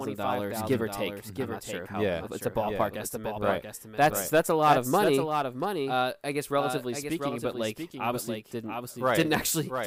twenty five thousand dollars, mm-hmm. give or take. I'm not sure how. Yeah. It's a ballpark estimate, but right. that's that's a lot of money uh, I guess relatively speaking, but like obviously didn't right.